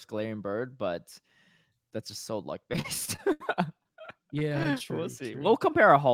Galarian bird, but that's just so luck based. yeah, true, We'll see. True. We'll compare our